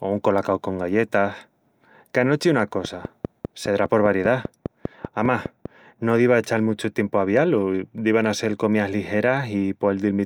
o un colacao con galletas... ca nochi una cosa, sedrá por variedá... Amás, no diva a echal muchu tiempu a aviá-lu, divan a sel comías ligeras i poel dil-mi